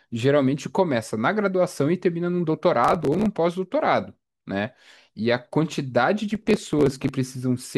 geralmente começa na graduação e termina num doutorado ou num pós-doutorado, né? E a quantidade de pessoas que precisam ser